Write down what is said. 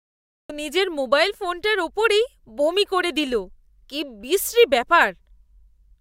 নিজের মোবাইল ফোনটার ওপরেই বমি করে দিল। কি বিশ্রী ব্যাপার!